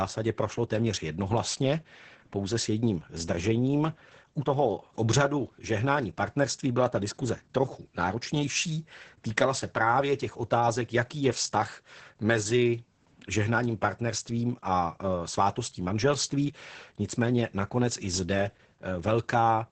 zásadě prošlo téměř jednohlasně, pouze s jedním zdržením. U toho obřadu žehnání partnerství byla ta diskuze trochu náročnější, týkala se právě těch otázek, jaký je vztah mezi žehnáním partnerstvím a e, svátostí manželství. Nicméně nakonec i zde velká